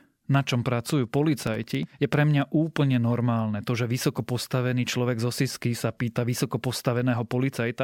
na čom pracujú policajti, je pre mňa úplne normálne. To, že vysoko postavený človek zo Sisky sa pýta vysoko postaveného policajta,